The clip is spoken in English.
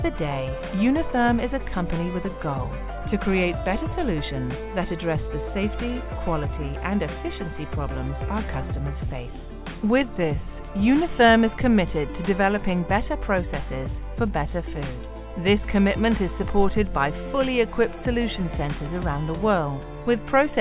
the day, Unitherm is a company with a goal to create better solutions that address the safety, quality, and efficiency problems our customers face. With this, Unitherm is committed to developing better processes for better food. This commitment is supported by fully equipped solution centres around the world, with process